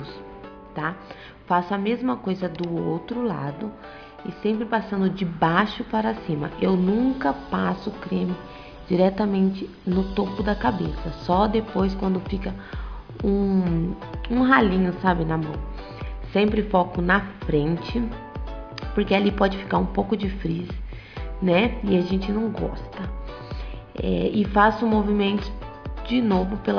tá? Faço a mesma coisa do outro lado e sempre passando de baixo para cima. Eu nunca passo creme diretamente no topo da cabeça, só depois quando fica um, um ralinho, sabe, na mão. Sempre foco na frente, porque ali pode ficar um pouco de frizz, né? E a gente não gosta. É, e faço um movimento de novo pela